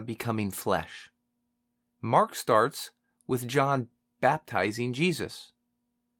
becoming flesh. Mark starts with John baptizing Jesus.